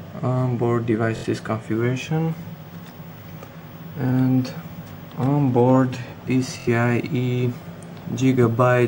onboard devices configuration and onboard PCIe gigabit